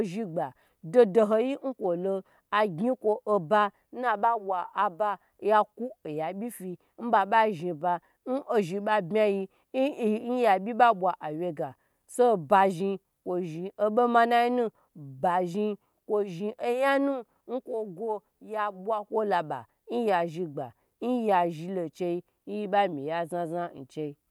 ozhi gba nkwolo agyn kwo oba nna ba bwa oba ya ku oya byi fi n baba zhi ba nozhi ba bmiyi nyabi ba bwa awye ga so ba zhi kwa zhi obo manayi nu ba zhi kwo zhi oya nu kwo go ya bwa kwo laba nya zhi gba nya zhi lochei nti ba mi yi za za n ohi